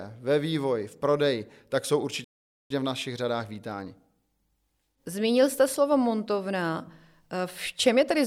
ve vývoji, v prodeji, tak jsou určitě v našich řadách vítáni. Zmínil jste slovo montovna. Eh, v čem je tedy